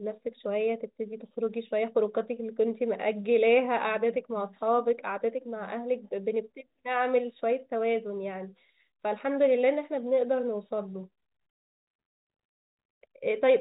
بنفسك شويه تبتدي تخرجي شويه خروجاتك اللي كنتي مأجلاها قعداتك مع اصحابك قعداتك مع اهلك ب- بنبتدي نعمل شويه توازن يعني فالحمد لله ان احنا بنقدر نوصل له آه، طيب